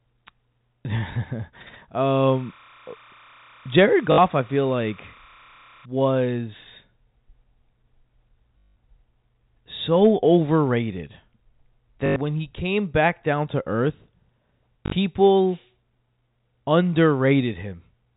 um, Jared Goff, I feel like was so overrated that when he came back down to earth, people underrated him